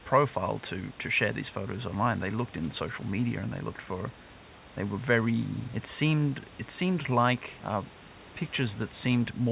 profile to to share these photos online, they looked in social media and they looked for. They were very. It seemed. It seemed like uh, pictures that seemed more